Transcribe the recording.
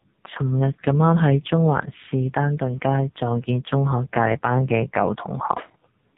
噚日咁啱喺中環士丹頓街撞見中學隔離班嘅舊同學